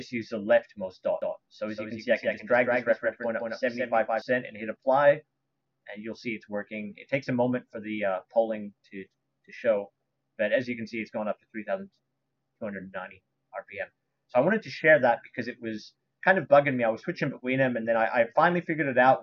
just use the leftmost dot. So as you can see, I can just drag this reference point up to 75% and hit apply, and you'll see it's working. It takes a moment for the uh, polling to, to show, but as you can see, it's going up to 3,290 RPM. So I wanted to share that because it was kind of bugging me. I was switching between them, and then I, I finally figured it out